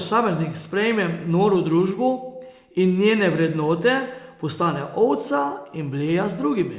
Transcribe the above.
posameznik sprejme noro družbo in njene vrednote, postane ovca in bleja z drugimi.